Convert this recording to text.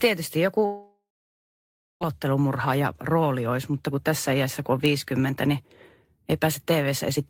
tietysti joku ja rooli olisi, mutta kun tässä iässä, kun on 50, niin ei pääse tv esittämään